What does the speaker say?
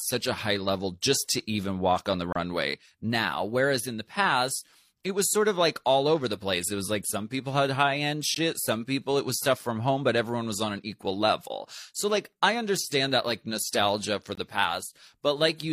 such a high level just to even walk on the runway now. Whereas in the past, it was sort of like all over the place. It was like some people had high end shit, some people it was stuff from home, but everyone was on an equal level. So, like, I understand that like nostalgia for the past, but like you